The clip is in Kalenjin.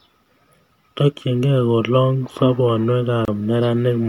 Takchinkei kolong' soponwek ap meranik